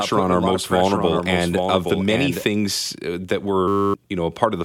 uh, putting a lot of pressure on our most vulnerable. And of the many things uh, that were you know a part of the